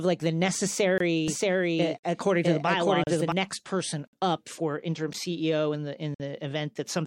like the necessary according to the bylaws, the next person up for interim CEO in the in the event that something